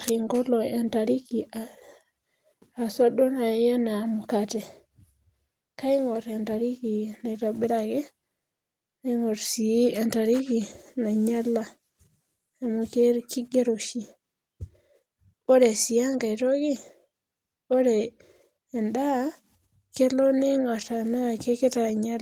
inkolo entariki uh aswa duo naai enaa emukate kaing'orr entariki naitobiraki naing'orr sii entariki nainyiala amu kigero oshi ore sii enkae toki ore endaa kelo niing'orr tenaa kekita ainyiala